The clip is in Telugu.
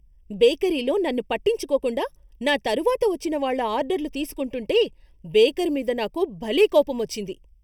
బేకరీలో నన్ను పట్టించుకోకుండా, నా తరువాత వచ్చిన వాళ్ళ ఆర్డర్లు తీసుకుంటుంటే, బేకర్ మీద నాకు భలే కోపమొచ్చింది.